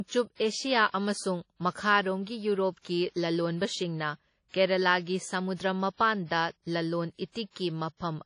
ꯅꯣꯡꯆꯨꯞ ꯑꯦꯁꯤꯌꯥ ꯑꯃꯁꯨꯡ ꯃꯈꯥꯔꯣꯝꯒꯤ ꯌꯨꯔꯣꯄꯀꯤ ꯂꯂꯣꯟꯕꯁꯤꯡꯅ ꯀꯦꯔꯥꯂꯥꯒꯤ ꯁꯃꯨꯗ꯭ꯔ ꯃꯄꯥꯟꯗ ꯂꯂꯣꯟ ꯏꯇꯤꯛꯀꯤ ꯃꯐꯝ